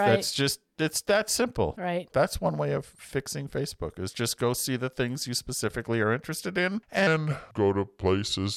right. That's just it's that simple. Right. That's one way of fixing Facebook is just go see the things you specifically are interested in and go to places